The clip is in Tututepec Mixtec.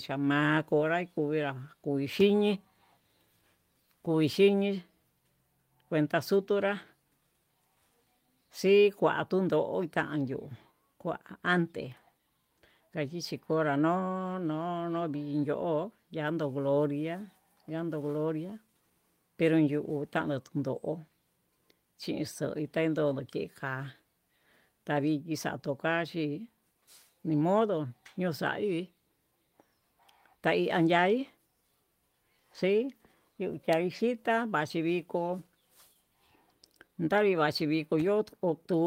ndechama'a konra konrá koixhiñi koixhiñi kuenta xutunrá xii kuan tundo xa'a yuu, kuante tandixhi konra no'o novindyo'o yando gloria yando gloria yenron yuu kuan ndo'o, xhixo itandogo kiká taviki xa'a tokaxhí nimodo uxaí kutaí xii yuyanxhitá vxhi viko xhi ndavi vaxhi viko yo'ó octubre,